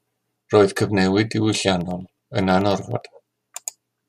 roedd cyfnewid diwylliannol yn anorfod